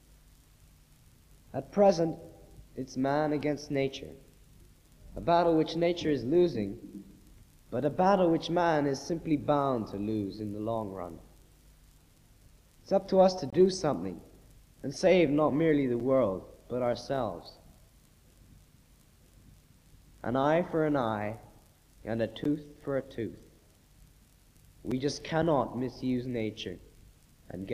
At present, it's man against nature a battle which nature is losing, but a battle which man is simply bound to lose in the long run. It's up to us to do something and save not merely the world, but ourselves. An eye for an eye and a tooth for a tooth. We just cannot misuse nature and